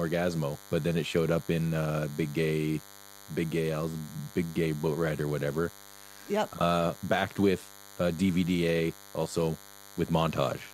Orgazmo, but then it showed up in uh, Big Gay, Big Gay Al's Big Gay Boat Ride or whatever. Yep. Uh, backed with uh, DVDA also with montage.